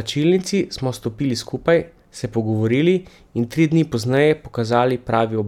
slačilnici smo stopili skupaj, se pogovorili in tri dni pozneje pokazali pravi